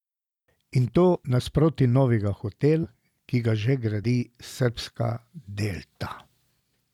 In to nasproti novega hotela, ki ga že gradi srbska Delta.